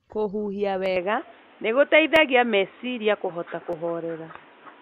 Kũhuhia wega nĩ gũteithagia meciria kũhota kũhorera.